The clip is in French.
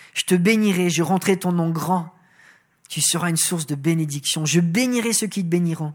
Je te bénirai, je rendrai ton nom grand. Tu seras une source de bénédiction. Je bénirai ceux qui te béniront,